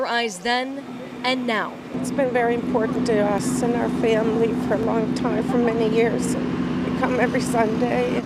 eyes then and now. It's been very important to us and our family for a long time, for many years come every Sunday.